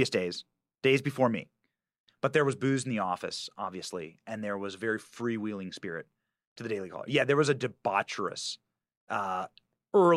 days, days before me. But there was booze in the office, obviously, and there was a very freewheeling spirit to the Daily Caller. Yeah, there was a debaucherous uh,